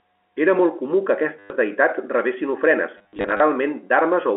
Era molt comú que aquestes deïtats rebessin ofrenes, generalment d'armes o